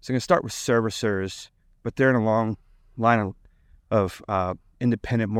So I'm going to start with servicers, but they're in a long line of, of uh, independent